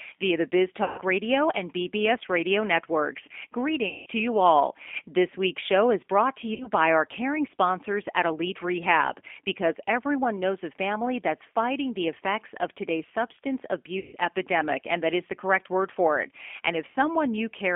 via the Biz Talk Radio and BBS Radio networks. Greetings to you all. This week's show is brought to you by our caring sponsors at Elite Rehab because everyone knows a family that's fighting the effects of today's substance abuse epidemic, and that is the correct word for it. And if someone you care